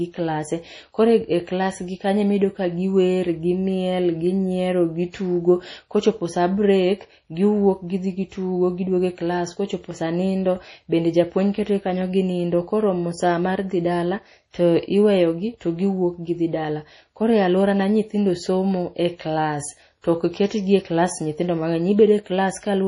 gi klase. Koro e klasgi kanyo emiyudo ka giwer, gimile, ginyiero, gitugo kochopo sa break giwuok gidhi gitugo, giduogo e klas. Kochopo sa nindo, bende japuonj ketogi kanyo ginindo. Koromo sa mar dhi dala, to iweyogi to giwuok gidhi dala. Koro e alworana nyithindo somo e klas to ok ketgi e klas nyithindo mang'eny. Ibede klas kaluwore